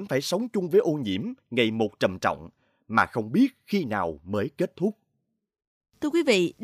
phải sống chung với ô nhiễm ngày một trầm trọng mà không biết khi nào mới kết thúc. Thưa quý vị,